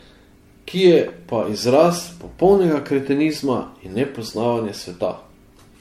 Ki je pa izraz popolnega kretenizma in nepoznavanja sveta.